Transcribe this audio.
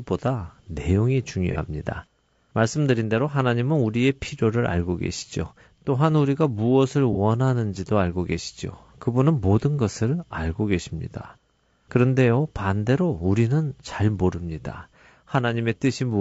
수보다 내용이 중요합니다. 말씀드린 대로 하나님은 우리의 필요를 알고 계시죠. 또한 우리가 무엇을 원하는지도 알고 계시죠. 그분은 모든 것을 알고 계십니다. 그런데요, 반대로 우리는 잘 모릅니다. 하나님의 뜻이